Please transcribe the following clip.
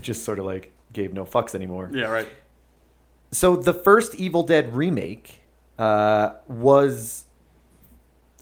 just sort of like gave no fucks anymore. Yeah, right. So the first Evil Dead remake uh, was